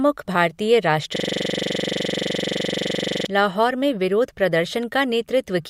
प्रमुख भारतीय राष्ट्रवादी, लाहौर में विरोध प्रदर्शन का नेतृत्व